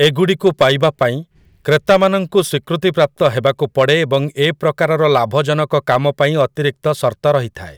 ଏଗୁଡ଼ିକୁ ପାଇବା ପାଇଁ, କ୍ରେତାମାନଙ୍କୁ ସ୍ଵୀକୃତିପ୍ରାପ୍ତ ହେବାକୁ ପଡ଼େ ଏବଂ ଏ ପ୍ରକାରର ଲାଭଜନକ କାମ ପାଇଁ ଅତିରିକ୍ତ ସର୍ତ୍ତ ରହିଥାଏ ।